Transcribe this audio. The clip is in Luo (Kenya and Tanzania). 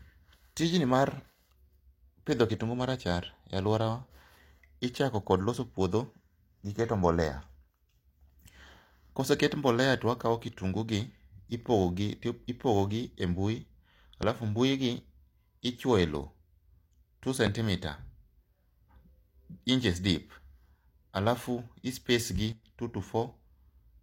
Tijni mar pidho kitungu marachar e aluowa i chako kod loso puodh gi keto mbolea koseket mbolea to wakawo kitungu gi ipogo gi e mbui alafu mbui gi ichwoyo e lowo 2cm inches deep alafu i space gi 2-4